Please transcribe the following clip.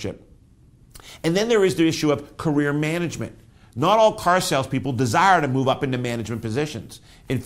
And then there is the issue of career management. Not all car salespeople desire to move up into management positions. In